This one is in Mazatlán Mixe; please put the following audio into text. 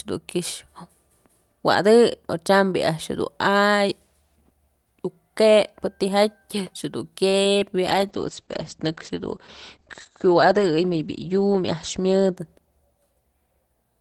dun kyëx wa'atëp o tyam bi'ia a'ax jedun a'ay iuk këpë tijatyë a'ax jedun kyëb wa'atyë dun's bi'i a'ax nëkxë jedun kyuwa'adëy më bi'i yum a'ax myëdë.